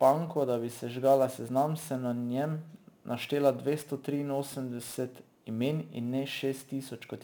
da bi sežgala seznam, sem na njem naštela dvesto triinosemdeset imen in ne šest tisoč, kot